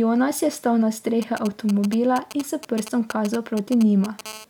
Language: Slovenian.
Jonas je stal na strehi avtomobila in s prstom kazal proti njima.